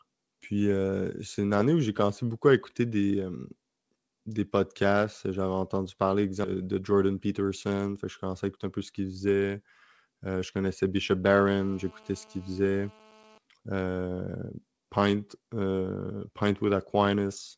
Puis c'est une année où j'ai commencé beaucoup à écouter des, des podcasts. J'avais entendu parler, exemple, de, Jordan Peterson. je commençais à écouter un peu ce qu'il faisait. je connaissais Bishop Barron, j'écoutais ce qu'il faisait. Paint, euh, with Aquinas.